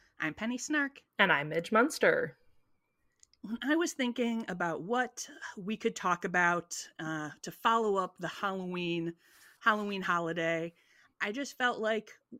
I'm Penny Snark. And I'm Midge Munster. When I was thinking about what we could talk about uh, to follow up the Halloween Halloween holiday, I just felt like